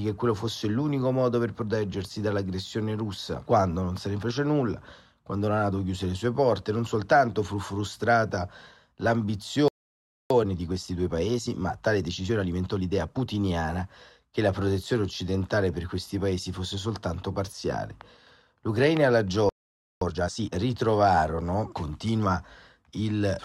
che quello fosse l'unico modo per proteggersi dall'aggressione russa, quando non se ne fece nulla, quando la Nato chiuse le sue porte, non soltanto fu frustrata l'ambizione di questi due paesi, ma tale decisione alimentò l'idea putiniana che la protezione occidentale per questi paesi fosse soltanto parziale. L'Ucraina e la Georgia si ritrovarono, continua il